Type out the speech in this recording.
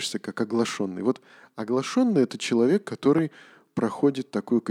как оглашенный. Вот оглашенный – это человек, который проходит такую